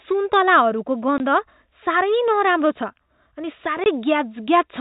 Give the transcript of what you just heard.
सुन्तलाहरूको गन्ध साह्रै नराम्रो छ अनि साह्रै ग्याजग्याज